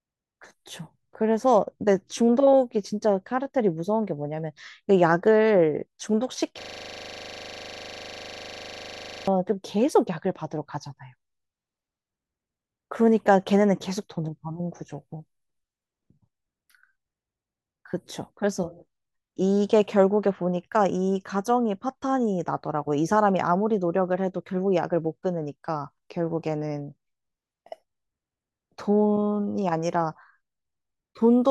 그쵸. 그래서, 근데 중독이 진짜 카르텔이 무서운 게 뭐냐면, 이 약을 중독시켜서 하면, 그럼 계속 약을 받으러 가잖아요. 그러니까 걔네는 계속 돈을 버는 구조고. 그쵸. 그래서 이게 결국에 보니까 이 가정이 파탄이 나더라고요. 이 사람이 아무리 노력을 해도 결국 약을 못 끊으니까 결국에는 돈이 아니라 돈도